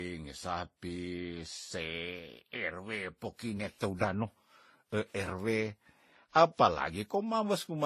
esapi se rw poki ne toudano eh rw apa lagi komawes